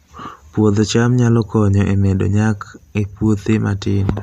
Puodho cham nyalo konyo e medo nyak e puothe matindo